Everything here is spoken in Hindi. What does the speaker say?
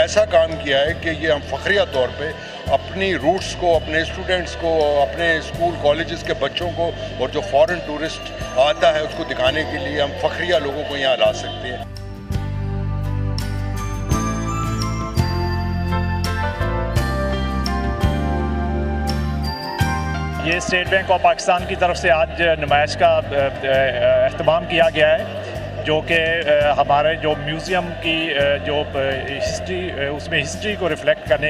ऐसा काम किया है कि ये हम फखरिया तौर पे अपनी रूट्स को अपने स्टूडेंट्स को अपने स्कूल कॉलेजेस के बच्चों को और जो फॉरेन टूरिस्ट आता है उसको दिखाने के लिए हम फखरिया लोगों को यहाँ ला सकते हैं ये स्टेट बैंक ऑफ पाकिस्तान की तरफ से आज नुमाइश का अहतमाम किया गया है जो कि हमारे जो म्यूज़ियम की जो हिस्ट्री उसमें हिस्ट्री को रिफ्लेक्ट करने